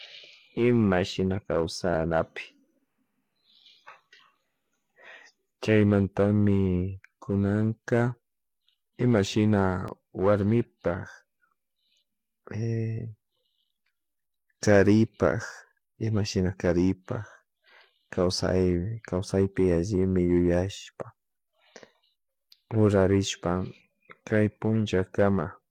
imashina kawsanapi chay mantami kunanka ima shina warmita karipak, imashina karipak kawsay kawsaypi allimi yuyashpa rurarishpa kay puncha kama